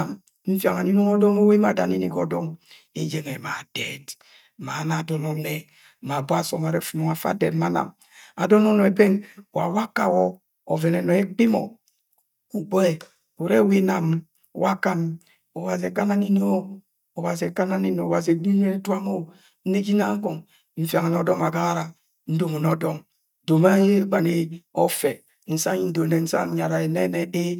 nfiangani no̱ngo̱ ọdom ol emo adanini ga odom. Eje nwe emo ma adet, ma ana adon onne, ma abo asom are tu nongo ata adet ma nam. Adon onne ekoi mọ ubo ye ure wo inam, wakam ọbazi ekananini, ọbazi egbino ni ẹtumo! Nne je ginang akong ntiangani odom agagara, ndomoni adom doma ye ẹgbani ofe nsana ndoro ye nne